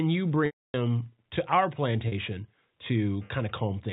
you bring him to our plantation to kind of calm things